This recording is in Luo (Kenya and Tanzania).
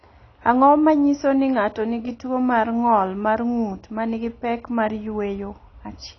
Ang’o ma nyiso ni ng’ato nigi tuwo mar ng’ol mar ng’ut ma nigi pek mar yweyo 1?